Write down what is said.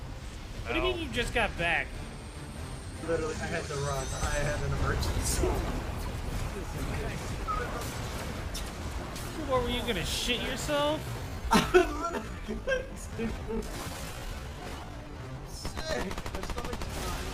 What do you mean you just got back? Literally, I had to run. I had an emergency. what were you gonna shit yourself? Sick.